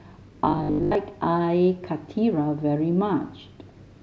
I like Air Karthira very much